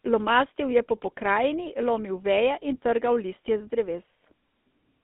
Lomastil je po pokrajini, lomil veje in trgal listje z dreves.